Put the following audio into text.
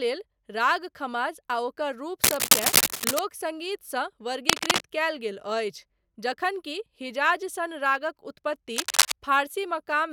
राग खमाज आ ओकर रूपसबकेँ लोक सङ्गीतसँ वर्गीकृत कयल गेल अछि, जखन कि हिजाज़ सन रागक उत्पत्ति फारसी मकाममे